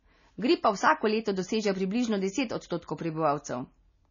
Gripa vsako leto doseže približno deset odstotkov prebivalcev.